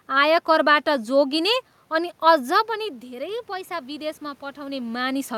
आयकरबाट जोगिने अनि अझ पनि धेरै पैसा विदेशमा पठाउने मानिसहरूको